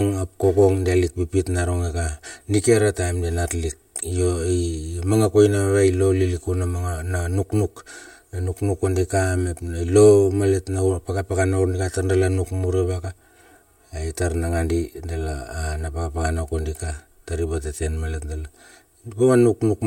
ap kokong dia lik pipit naronge ka, nikiar a taem dia nat lik. Yo i mangana koina irue i lo lilikun magana nuknuk na nuknuk kondi ka mep i lo malet na ur na pakapakana kondi ka tar da nuk mur yovaka. Ai tar nagandi, dala a na pakapakana kondi ka tar i vateten malet dala. Mungo va nuknuk